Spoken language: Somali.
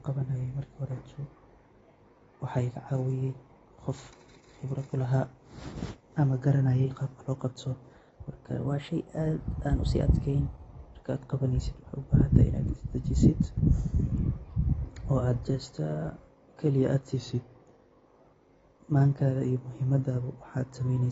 qawanaye marki hore waxa igacawiye qof qibro kulaha ama garanaye qabka loqabto marka wa shey aad an usiadkeyn markad qawaneyso waxa ubahantahay in add isdajisid oo ad just ad sisid mankada waxa ad qawaneysid.